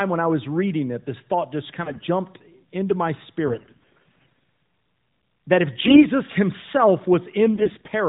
when I was reading it, this thought just kind of jumped into my spirit that if Jesus himself was in this parable,